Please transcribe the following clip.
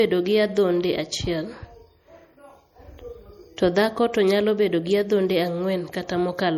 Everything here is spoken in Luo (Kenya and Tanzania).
bedo gi adhonde achiel, to dhako to nyalo bedo gi adhonde ang'wen kata mokalo